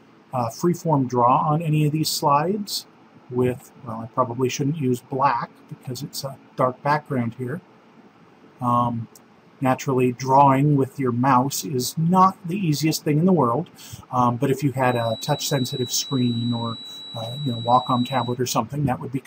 uh, freeform draw on any of these slides with, well, I probably shouldn't use black because it's a dark background here. Um, naturally, drawing with your mouse is not the easiest thing in the world, um, but if you had a touch-sensitive screen or uh, you know Wacom tablet or something, that would